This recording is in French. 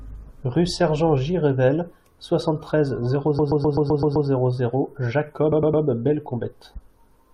Rue Sergent J-Revel, soixante-treize, zéro zéro zéro Jacob-Bellecombette